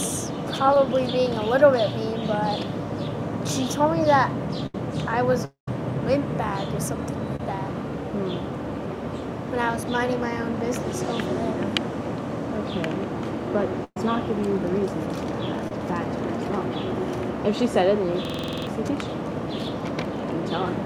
probably being a little bit mean, but she told me that I was windbag or something like that. Hmm. When I was minding my own business over there. Okay, but does not give you the reason that If she said it, then you ask the teacher and tell her.